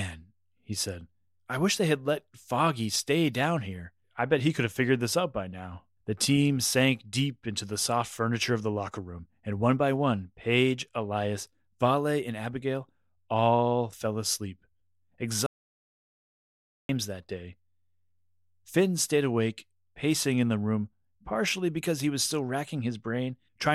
he said. I wish they had let Foggy stay down here. I bet he could have figured this out by now. The team sank deep into the soft furniture of the locker room, and one by one, Paige, Elias, Vale, and Abigail all fell asleep, exhausted games that day. Finn stayed awake, pacing in the room, partially because he was still racking his brain trying